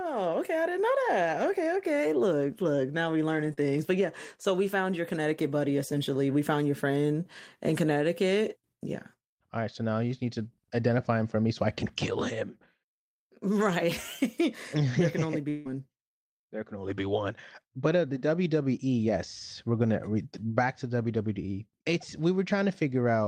Oh, okay. I didn't know that. Okay, okay. Look, look. Now we learning things. But yeah, so we found your Connecticut buddy. Essentially, we found your friend in Connecticut. Yeah. All right. So now you just need to identify him for me, so I can kill him. Right. there can only be one. There can only be one. But uh, the WWE, yes, we're gonna re- back to WWE. It's we were trying to figure out